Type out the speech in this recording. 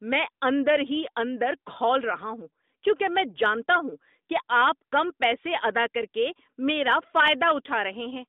میں اندر ہی اندر کھول رہا ہوں کیونکہ میں جانتا ہوں کہ آپ کم پیسے ادا کر کے میرا فائدہ اٹھا رہے ہیں۔